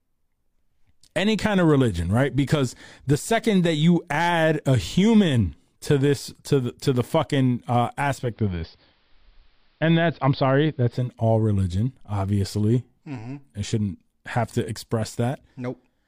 Any kind of religion, right? Because the second that you add a human to this, to the to the fucking uh, aspect of this, and that's I'm sorry, that's in all religion. Obviously, mm-hmm. I shouldn't have to express that. Nope.